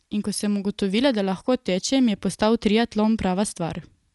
In ko sem ugotovila, da lahko tečem, je postal triatlon prava stvar.